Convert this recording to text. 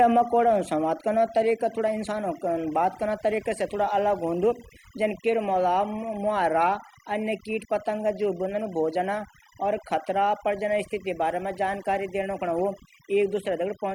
मकोडा संवाद कनो तरीका इंसानो बात कनो तरीका से अलग हूंदू। जन किरमूला मुवारा जतखा भी कीड पःतंगा छन भोजन प्रजन स्थिति बार मा जानकारी देणू कू ऊ